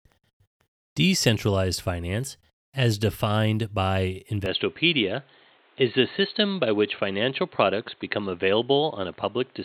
Decentralized finance, as defined by Investopedia, is a system by which financial products become available on a public